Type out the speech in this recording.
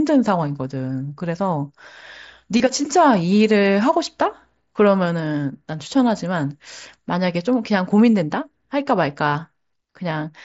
힘든 상황이거든. 그래서 네가 진짜 이 일을 하고 싶다? 그러면은 난 추천하지만 만약에 좀 그냥 고민된다? 할까 말까? 그냥